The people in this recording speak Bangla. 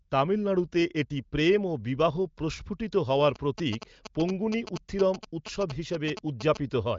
তামিলনাড়ুতে, এটি প্রেম ও বিবাহ প্রস্ফুটিত হওয়ার প্রতীক, পঙ্গুনি উত্থিরম উৎসব হিসাবে উদযাপিত হয়।